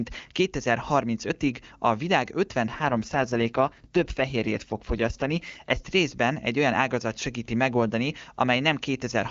2035-ig a világ 53%-a több fehérjét fog fogyasztani, ezt részben egy olyan ágazat segíti megoldani, amely nem